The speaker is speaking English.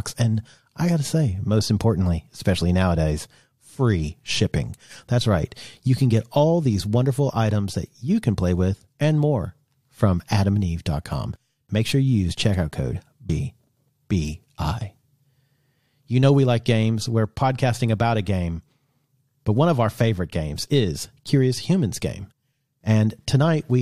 and I got to say, most importantly, especially nowadays, free shipping. That's right. You can get all these wonderful items that you can play with and more from adamandeve.com. Make sure you use checkout code E B I. You know we like games. We're podcasting about a game. But one of our favorite games is Curious Humans game. And tonight we